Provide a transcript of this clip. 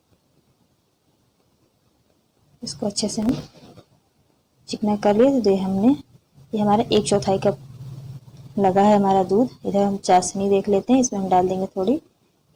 इसको अच्छे से हम चिकना कर लिया तो ये हमने ये हमारा एक चौथाई कप लगा है हमारा दूध इधर हम चाशनी देख लेते हैं इसमें हम डाल देंगे थोड़ी